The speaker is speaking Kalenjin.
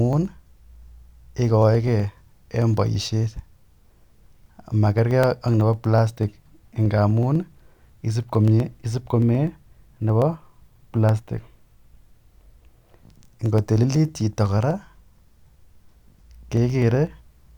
ikaege eng' poishet ama kerkei ak nepa plastik ngamun isipkomee nepa plastik. Ngo tililit chito kora ke kere